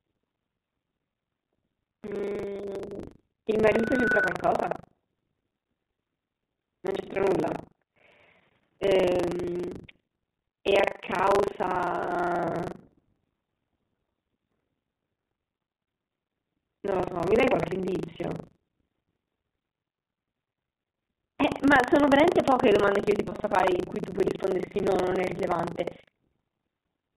Mm, il marito c'entra qualcosa? non c'entra nulla. Ehm, e a causa... non lo so, mi dai qualche indizio? Eh, ma sono veramente poche le domande che io ti possa fare in cui tu puoi rispondere sì, no, non è rilevante.